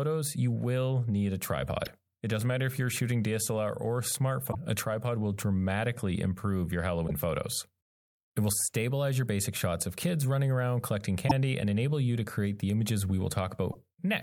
photos, you will need a tripod. It doesn't matter if you're shooting DSLR or smartphone, a tripod will dramatically improve your Halloween photos. It will stabilize your basic shots of kids running around collecting candy and enable you to create the images we will talk about